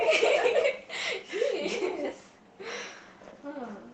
he he oh